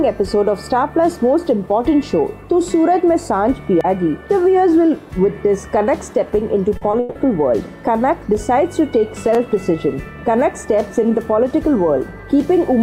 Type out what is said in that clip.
episode of Star Plus' most important show, Tu Sooraj Mein Sanjh Piyaji, the viewers will witness Kanak stepping into political world. Kanak decides to take self-decision. Kanak steps in the political world, keeping Uma